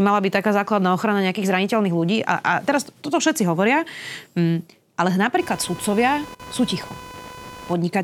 mala byť taká základná ochrana nejakých zraniteľných ľudí. A, a teraz toto všetci hovoria, mm, ale napríklad sudcovia sú ticho. Podnikatelia,